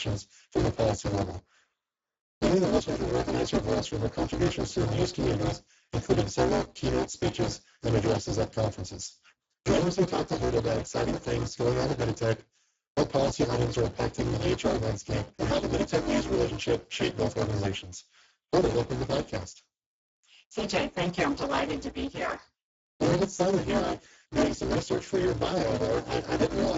from a policy level. Many of the listeners will recognize her voice from her contributions to the Muse communities, including several keynote speeches and addresses at conferences. Join me as we talk to Hoda about exciting things going on at Meditech what policy items are impacting the EHR landscape, and how the Meditech Muse relationship shaped both organizations. Hoda, welcome to the podcast. TJ, thank you. I'm delighted to be here. When we get started here, I doing some research for your bio there. I, I didn't realize